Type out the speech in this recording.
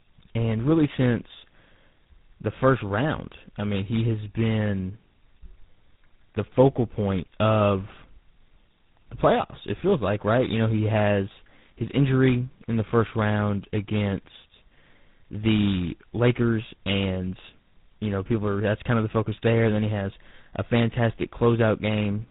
and really since the first round, I mean, he has been the focal point of the playoffs. It feels like, right? You know, he has his injury in the first round against the Lakers and you know people are that's kind of the focus there then he has a fantastic closeout game